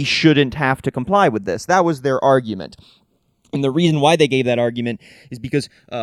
shouldn't have to comply with this. That was their argument. And the reason why they gave that argument is because uh,